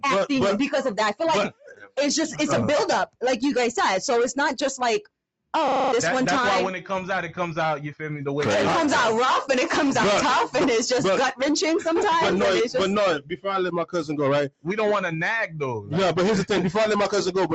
acting but, but, because of that. I feel like but, it's just, it's a uh-huh. buildup, like you guys said. So it's not just like, oh, this that, one that's time. That's why when it comes out, it comes out. You feel me? The way it comes out rough and it comes out but, tough and it's just gut wrenching sometimes. But no, just, but no. Before I let my cousin go, right? We don't want to nag though. Like. Yeah, but here's the thing. Before I let my cousin go, but